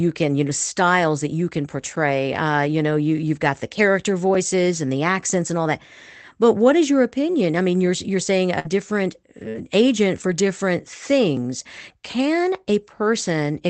you can, you know, styles that you can portray. Uh, you know, you you've got the character voices and the accents and all that. But what is your opinion? I mean, you're you're saying a different uh, agent for different things. Can a person